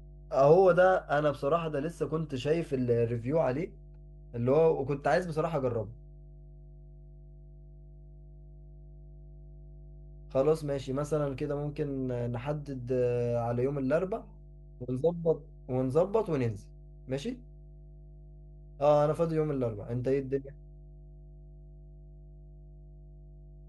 هو ده انا بصراحة ده لسه كنت شايف الريفيو عليه اللي هو وكنت عايز بصراحة اجربه خلاص ماشي مثلا كده ممكن نحدد آه، على يوم الاربع ونظبط ونظبط وننزل ماشي اه انا فاضي يوم الاربع انت ايه الدنيا